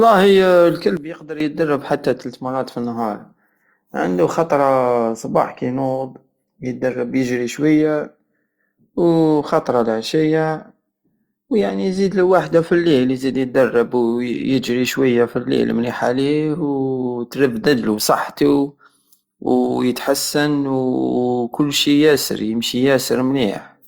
والله، الكلب يقدر يدرب حتى تلاتة مرات في النهار عندو خطرة صبح كينوض يدرب يجري شوية وخطرة لعشية ويعني زيدلو وحدة فاليل يزيد يدرب ويجري شوية فالليل مليحة ليه وترفدلو صحتو ويتحسن وكل شي ياسر- يمشي ياسر مليح